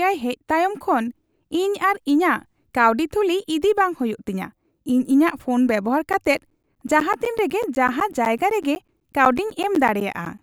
ᱦᱮᱡ ᱛᱟᱭᱚᱢ ᱠᱷᱚᱱ ᱤᱧ ᱟᱨ ᱤᱧᱟᱹᱜ ᱠᱟᱹᱣᱰᱤ ᱛᱷᱩᱞᱤ ᱤᱫᱤ ᱵᱟᱝ ᱦᱩᱭᱩᱜ ᱛᱤᱧᱟ ᱾ ᱤᱧ ᱤᱧᱟᱜ ᱯᱷᱳᱱ ᱵᱮᱵᱚᱦᱟᱨ ᱠᱟᱛᱮᱫ ᱡᱟᱦᱟᱛᱤᱱ ᱨᱮᱜᱮ ᱡᱟᱦᱟ ᱡᱟᱭᱜᱟ ᱨᱮᱜᱮ ᱠᱟᱹᱣᱰᱤᱧ ᱮᱢ ᱫᱟᱲᱮᱭᱟᱜᱼᱟ ᱾